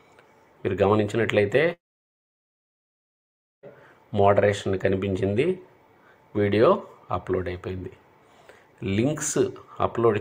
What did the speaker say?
మీరు గమనించినట్లయితే మోడరేషన్ కనిపించింది వీడియో అప్లోడ్ అయిపోయింది లింక్స్ అప్లోడ్